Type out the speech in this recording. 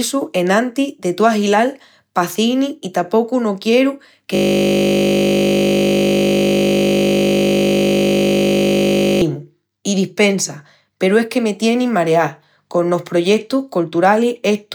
enantis de tú ahilal pal cini i tapocu no quieru que dimus. I dispensa peru es que me tienin mareá conos proyeutus colturalis estus